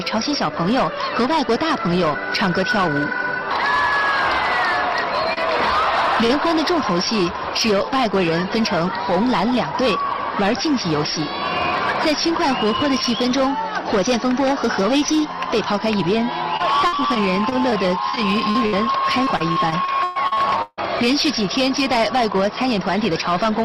朝鲜小朋友和外国大朋友唱歌跳舞。联欢的重头戏是由外国人分成红蓝两队玩竞技游戏，在轻快活泼的气氛中。火箭风波和核危机被抛开一边，大部分人都乐得自娱娱人，开怀一番。连续几天接待外国参演团体的朝方工